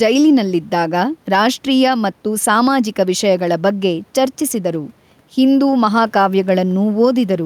ಜೈಲಿನಲ್ಲಿದ್ದಾಗ ರಾಷ್ಟ್ರೀಯ ಮತ್ತು ಸಾಮಾಜಿಕ ವಿಷಯಗಳ ಬಗ್ಗೆ ಚರ್ಚಿಸಿದರು, ಹಿಂದೂ ಮಹಾಕಾವ್ಯಗಳನ್ನು ಓದಿದರು